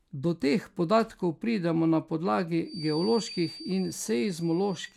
Do teh podatkov pridemo na podlagi geoloških in seizmoloških